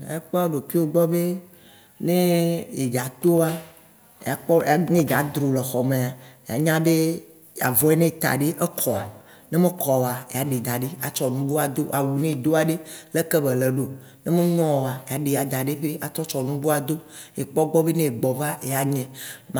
Ekpɔ ɖokuiwo gbɔ be ne yedza toa, ne edza dro le xɔmea, anya be, avɔ yi ne yeta ɖe, ekɔa, ne mekɔ oa, ya ɖe daɖe tsɔ bu. Awu ne edo aɖe, leke be le ɖo. Ne me nyo oa, ya ɖe adaɖe ƒe atrɔ tsɔ nubu ado. Ye kpɔ gbɔ be ne yegbɔ va, yeanyɛ.